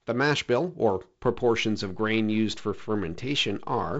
The mash bill, or proportions of grain used for fermentation, are